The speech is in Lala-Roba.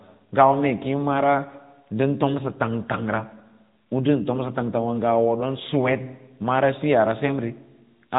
ngawa ma těě mara ndən tomsə tang tang ra u nɗən tomsə tang tang ra ngaa woddon suwet mara siyaara semre